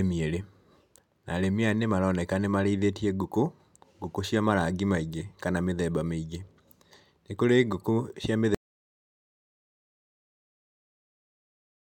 arĩmi erĩ, na arĩmi aya nĩmaroneka nĩ marĩithĩtie ngũkũ, ngũkũ cia marangi maingĩ kana mĩthemba mĩingĩ. Nĩ kũrĩ ngũkũ cia mĩthemba